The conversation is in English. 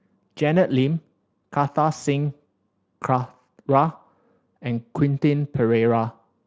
Janet Lim Kartar Singh Thakral and Quentin Pereira